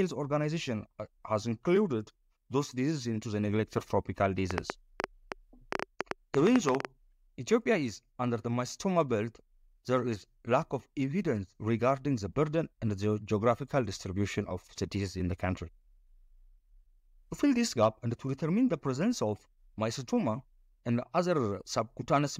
Health Organization has included those diseases into the neglected tropical diseases. Even though Ethiopia is under the mycetoma belt, there is lack of evidence regarding the burden and the geographical distribution of the disease in the country. To fill this gap and to determine the presence of mycetoma and other subcutaneous